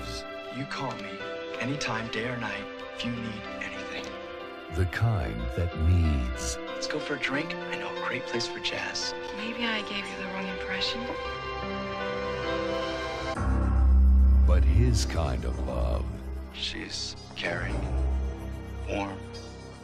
You call me anytime, day or night, if you need anything. The kind that needs. Let's go for a drink. I know a great place for jazz. Maybe I gave you the wrong impression. But his kind of love. She's caring, warm,